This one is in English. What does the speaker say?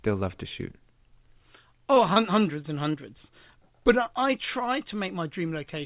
still love to shoot? Oh, hundreds and hundreds. But I try to make my dream location